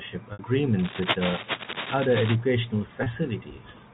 agreements with other educational facilities.